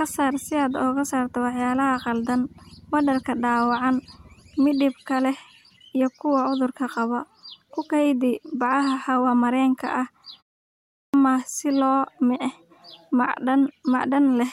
"Ka saar si aad uga saarto walxaha qalaad, badarka dhaawacan, midabka leh iyo kuwa cudurka qaba, ku kaydi bacaha hawo-mareenka ama silo macdan ah